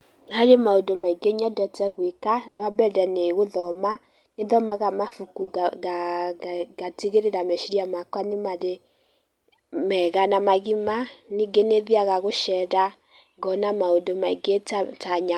Harĩ maũndũ maingĩ nyendete gũĩka. Wambere nĩ gũthoma, nĩ thomaga mabuku ngatigĩrĩra meciria makwa nĩ marĩ mega na magima. Ningĩ nĩ thiaga gũcera, ngona maũndũ maingĩ ta